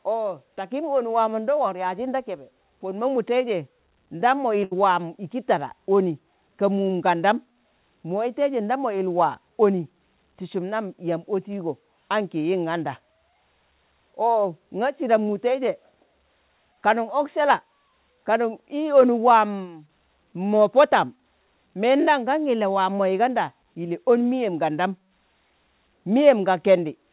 ọ takim onuk waamondogor yajin da kebe, pon ma muteije ndam mo yil waam iki tada oni, ka mum kan dam, mu wai teije ndam mo yil waa oni tisum nam yam otigo aṇki yiṇganda, ọ ng̣a sidam mutaize kanuṇ oksela, kanuṇ i onuk waam mọ Pọ tam mendam gan yile waam moi ganda yile on miyem gandam, miyem ga kendi,